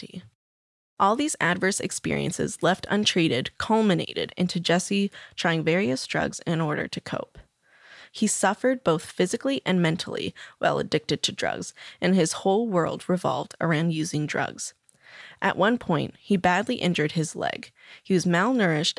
All these adverse experiences left untreated culminated into Jesse trying various drugs in order to cope. He suffered both physically and mentally while addicted to drugs, and his whole world revolved around using drugs. At one point, he badly injured his leg. He was malnourished